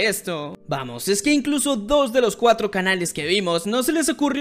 esto. Vamos, es que incluso dos de los cuatro canales que vimos no se les ocurrió